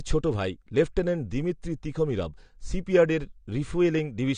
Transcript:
ছোট ভাই lieutenant Dmitri Tikhomirov শিপইয়ার্ডের রিফুয়েলিং